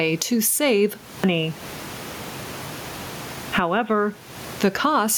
to save money. However, the cost